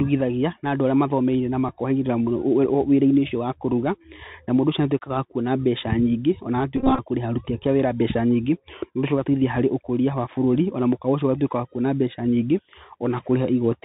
arugithagia na andũ arĩa mohĩgĩrĩire mũno mwena-inĩ ũcio wa kũruga na mũndũ ũcio nĩatuĩkaga wa kuona mbeca nyingĩ ona agatuĩka wa kũrĩha aruti ake a wĩra mbeca nyingĩ. Ũndũ ũcio ũgateithia harĩ ũkũria wa bũrũri ona mũkawa ũcio ũgatuĩka wa kuona mbeca nyingĩ ona kũrĩha igoti